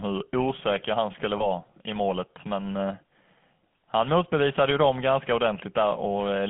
hur osäker han skulle vara i målet. Men eh, han motbevisade ju dem ganska ordentligt där och